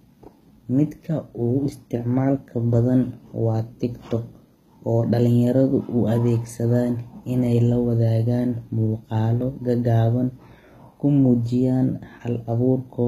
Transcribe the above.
midka uu isticmaalka badan waa tiktok oo dalinyarada la wadaagan muuqalo yaryar,